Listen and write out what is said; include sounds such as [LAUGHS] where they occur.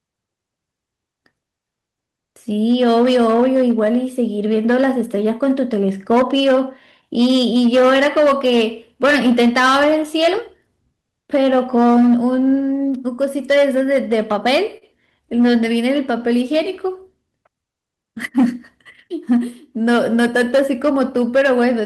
Sí, obvio, obvio, igual y seguir viendo las estrellas con tu telescopio. Y, y yo era como que, bueno, intentaba ver el cielo. pero con un, un cosito de esas de, de papel, en donde viene el papel higiénico. [LAUGHS] No, no tanto así como tú, pero bueno,